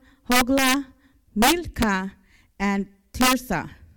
Hoglah, Milcah, and Tirzah.